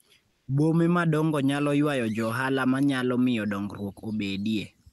Bome madongo nyalo ywayo johala manyalo miyo dongruok obedie.